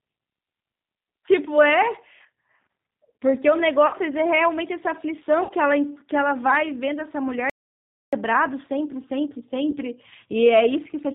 Tipo, é, porque o negócio é realmente essa aflição que ela, que ela vai vendo essa mulher quebrado sempre, sempre, sempre. E é isso que você